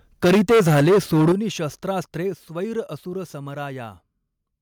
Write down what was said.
करिते झाले सोडुनि शस्त्रास्त्रे स्वैर असुर समरा या।